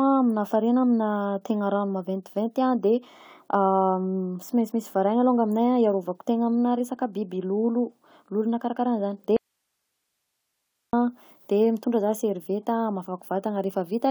aminà farihy na aminà tegna ragno maventiventy a de sy mainsy misy varahigna alonga aminahy hiarovako tegna aminà resaka biby, lolo, lolo na karakaraha anzany, de a, de mitondra zah serviette a hamafako vatana rehefa vita